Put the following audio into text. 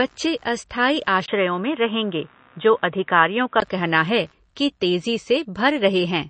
बच्चे अस्थायी आश्रयों में रहेंगे, जो अधिकारियों का कहना है कि तेज़ी से भर रहे हैं।